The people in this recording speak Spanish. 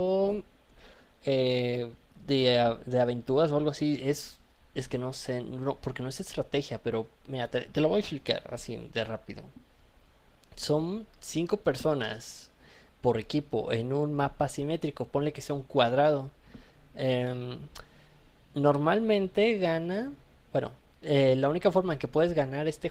eh, de, de aventuras o algo así. Es, es que no sé, no, porque no es estrategia, pero mira, te, te lo voy a explicar así de rápido. son cinco personas por equipo en un mapa simétrico, ponle que sea un cuadrado, eh, normalmente gana, bueno, eh, la única forma en que puedes ganar este